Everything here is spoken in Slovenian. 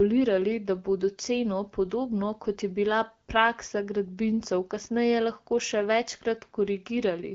špekulirali, da bodo ceno, podobno, kot je bila praksa gradbincev, kasneje lahko še večkrat korigirali?